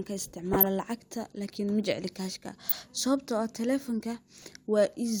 an kaisticmalo lacagta majecli kashka, sababto ah telefonka wa easy